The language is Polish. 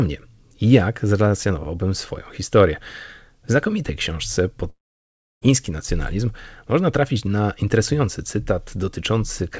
mnie? Jak zrelacjonowałbym swoją historię? W znakomitej książce pod Chiński nacjonalizm można trafić na interesujący cytat dotyczący